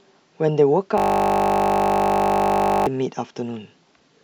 when they woke up mid afternoon